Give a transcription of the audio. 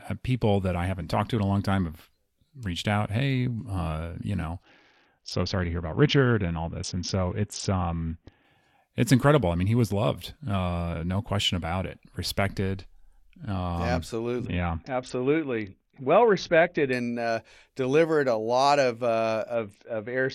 uh, people that I haven't talked to in a long time have reached out, hey, uh, you know so sorry to hear about Richard and all this. And so it's um it's incredible. I mean, he was loved, uh, no question about it, respected. Um, absolutely, yeah, absolutely, well respected and uh, delivered a lot of uh, of, of Air